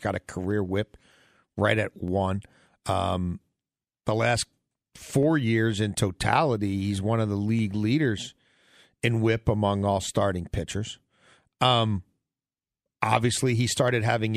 got a career WHIP right at one. Um, the last four years in totality, he's one of the league leaders in WHIP among all starting pitchers. Um, obviously, he started having